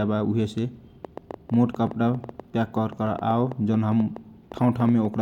बा उहे से मोट कपडा व्याक करके आव जौन हम ठाउँ ठाउँमे ओकरा